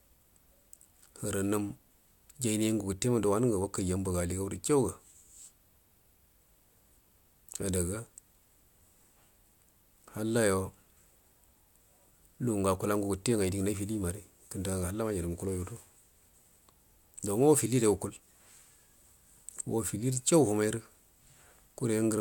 buru num jainia ngu guttemado wa nungu wakaija abaga aligawru janga adaga halayo lungu akela ngu gut tena aidingə hatil mane kəndəga ligu halla majainal mukulau yudo do nga wafilire wukal wefilirə jolu wanairə kure ngərə